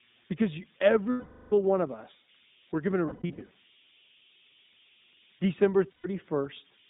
Because you, every one of us, we're given a redo. December 31st,